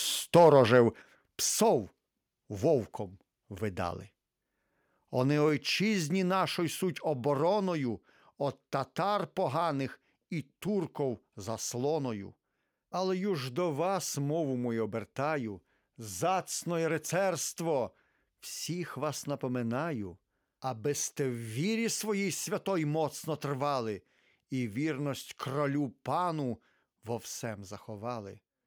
сторожев псов вовком видали. Вони ойчизні нашої суть обороною от татар поганих і турков заслоною. Але юж до вас мову мою обертаю, зацно й всіх вас напоминаю, аби сте в вірі своїй Святой моцно тривали, і вірність кролю пану во всем заховали,